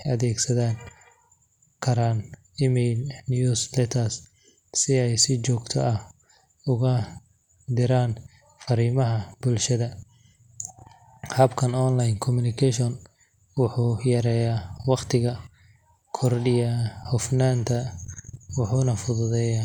adheegsani karaan email news letters si ey sijoogta ah uga diraan farimaha bulshada. Qabka online communication wuxu yareeya waqtiga kordiya hufnaanta wuxuna fudhudheeya